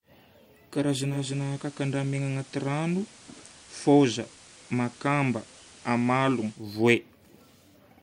Karazagna kakan-draha miaigna agnaty rano: fôza, makamba, amalo, voay.